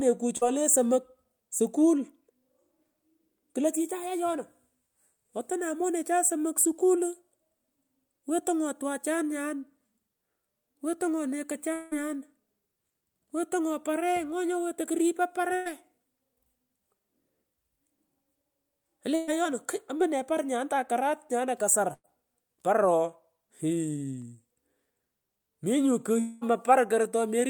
moneku chole somok suku, iklo chichay oyona otonan monechan somok sukulu, wetongo twachan nyaani wetog ngo twachan nyari wetoy ngo pare, ngonyi wetoy kripoy pare olencha kach wena omone par nya antan karat nyana kar por ooh iiy minyuu kugh nyomog par kor